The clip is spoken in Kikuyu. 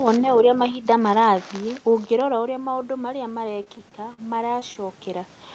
wone ũrĩa mahinda marathiĩ Ũngĩrora ũrĩa maũndũ maria marekĩka marecokera.